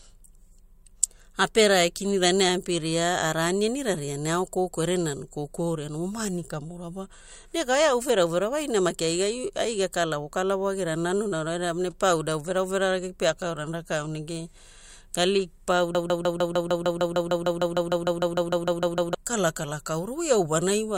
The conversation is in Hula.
Apera e kinira ene apiria araa anianira ria ene ao koukoura ere nanau koukouria na wa maani kamukamu wa nega eau uvera uvera wa aina maki ai gakalavo kalavo agirana nanunanu aura ne powder uvera uvera gepiakaurana rakau negeina? Garlic powder ekalakala kaurawai. Oi au wanai